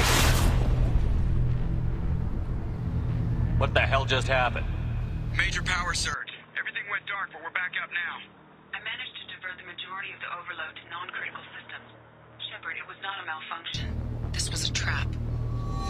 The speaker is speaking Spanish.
just happened? Major power surge. Everything went dark, but we're back up now. I managed to divert the majority of the overload to non-critical systems. Shepard, it was not a malfunction. This was a trap.